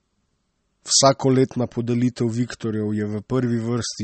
Vsakoletna podelitev viktorjev je v prvi vrsti